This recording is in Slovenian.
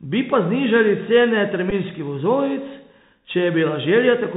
Bi pa znižali cene terminskih vozovnic, če je bila želja tako